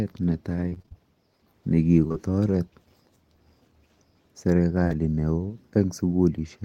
netai nekikotoret serikali neo eng sukulishek